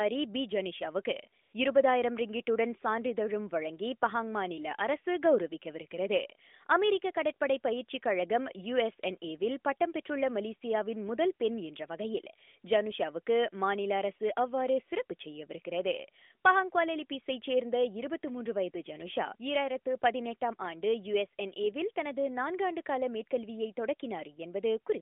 B ஜனிஷாவுக்கு இருபதாயிரம் ரிங்கிட்டுடன் சான்றிதழும் வழங்கி பஹாங் மாநில அரசு கௌரவிக்கவிருக்கிறது அமெரிக்க கடற்படை பயிற்சிக் கழகம் யுஎஸ்என்ஏவில் பட்டம் பெற்றுள்ள மலேசியாவின் முதல் பெண் என்ற வகையில் ஜனுஷாவுக்கு மாநில அரசு அவ்வாறு சிறப்பு செய்யவிருக்கிறது பஹாங் குவாலலிபிஸை சேர்ந்த இருபத்தி மூன்று வயது ஜனுஷா ஈராயிரத்து பதினெட்டாம் ஆண்டு யுஎஸ்என்ஏவில் தனது நான்காண்டு கால மேற்கல்வியை தொடக்கினார் என்பது